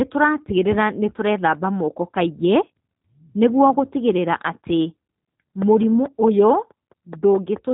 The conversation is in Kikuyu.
nĩtũratigĩrĩra nĩtũrethamba moko kaingĩ nĩguo gũtigĩrĩra atĩ mũrimũ ũyũ ndũngĩtũnyita